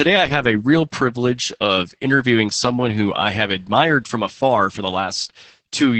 today I have a real privilege of interviewing someone who I have admired from afar for the last two